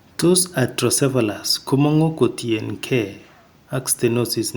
Tos hydrocephalus komongu kotien kee ak stenosis